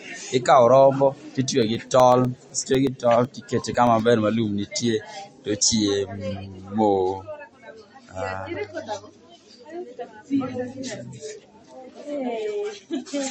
ikao rombi titweyo gi tol, kosetwe gi tol tikete kama ber ma lum nitie to ochiemo.